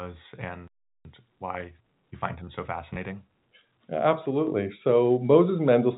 was, and why you find him so fascinating? Yeah, absolutely. So Moses Mendelssohn